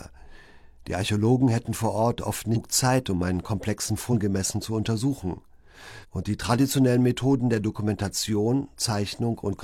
Die Archäologen hätten vor Ort oft genug Zeit, um einen komplexen Fund angemessen zu untersuchen. Und die traditionellen Methoden der Dokumentation, Zeichnung und